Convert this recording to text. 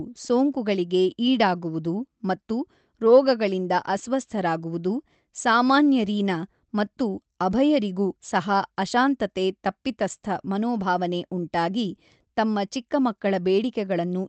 ಸೋಂಕುಗಳಿಗೆ ಈಡಾಗುವುದು ಮತ್ತು ರೋಗಗಳಿಂದ ಅಸ್ವಸ್ಥರಾಗುವುದು ಸಾಮಾನ್ಯರೀನ ಮತ್ತು ಅಭಯರಿಗೂ ಸಹ ಅಶಾಂತತೆ ತಪಿತಸ್ಥ ಮನೋಭಾವನೆ ಉಂಟಾಗಿ ತಮ್ಮ ಚಿಕ್ಕ ಮಕ್ಕಳ ಬೇಡಿಕೆಗಳನ್ನು